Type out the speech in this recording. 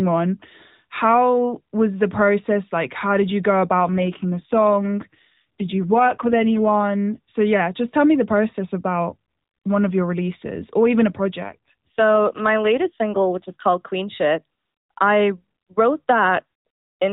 one, how was the process like? How did you go about making the song? Did you work with anyone? So, yeah, just tell me the process about one of your releases or even a project. So, my latest single, which is called Queen Shit, I wrote that in